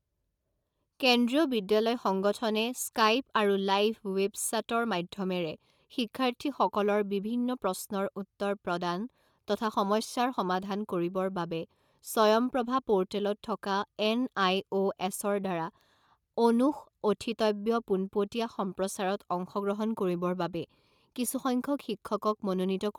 কেন্দ্ৰীয় বিদ্যালয় সংগঠনে স্কাইপ আৰু লাইভ ৱেব চাটৰ মাধ্যমেৰে শিক্ষাৰ্থীসকলৰ বিভিন্ন প্ৰশ্নৰ উত্তৰ প্ৰদান তথা সমস্যাৰ সমাধান কৰিবৰ বাবে স্বয়মপ্ৰভা পোৰ্টেলত থকা এনআইঅ এছৰ দ্বাৰা অনুষঅঠিতব্য পোনপটীয়া সম্প্ৰচাৰত অংশগ্ৰহণ কৰিবৰ বাবে কিছুসংখ্যক শিক্ষকক মনোনীত